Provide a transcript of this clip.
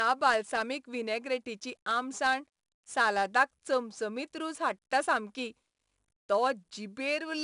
बालसामीक विनॅग्रॅटीची आमसाण सालादाक चमचमीत रूच हाडटा सामकी. तो जिबेर उरला